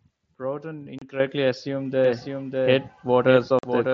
Broughton incorrectly assumed the head waters of the